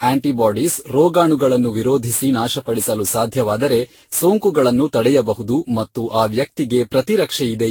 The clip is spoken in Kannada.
ಆಂಟಿಬಾಡೀಸ್ ರೋಗಾಣುಗಳನ್ನು ವಿರೋಧಿಸಿ ನಾಶಡಿಸಲು ಸಾಧ್ಯವಾದರೆ ಸೋಂಕುಗಳನ್ನು ತಡೆಯಬಹುದು ಮತ್ತು ಆ ವ್ಯಕ್ತಿಗೆ ಪ್ರತಿರಕ್ಷೆ ಇದೆ